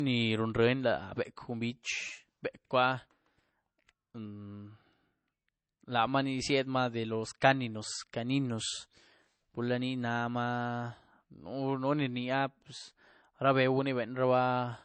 ni run ryien la becw cun biéch, becw áh mmmm- laámaa ní ziedmaa de los canínos-caninos pur la ní nahmaa, nú ní rní áh pus raa beuu ní benruba